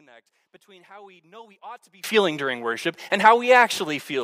between how we know we ought to be feeling during worship and how we actually feel